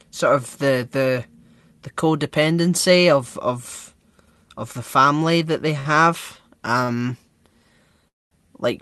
sort of the the the codependency of of of the family that they have. Um like